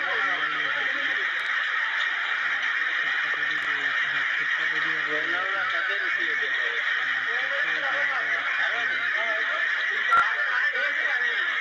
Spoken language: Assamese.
ফুটপাতে